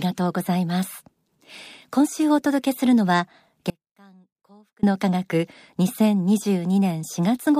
がとうございます今週お届けするのは月の科学2022年4月